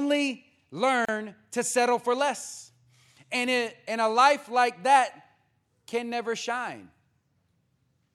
only learn to settle for less. And, it, and a life like that can never shine.